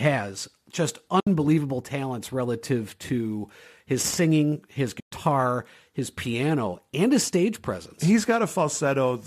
has just unbelievable talents relative to his singing, his guitar, his piano, and his stage presence. He's got a falsetto